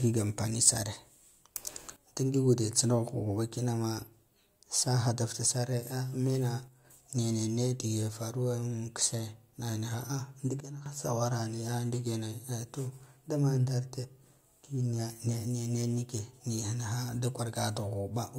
ampani sare da ngig udo tsina ghughuba kinama saha da futasare a mena hiya niya dige faru kisse na nha ah ndiken ha tsaghwara ni a ndikene eh to daman ndarude ki niba niya miki niya niha da kwarga da ghughuba a